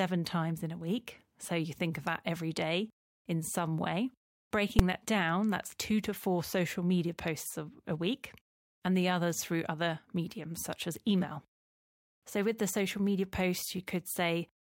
seven times in a week. So you think of that every day in some way. Breaking that down, that's two to four social media posts a week, and the others through other mediums such as email. So with the social media posts, you could say,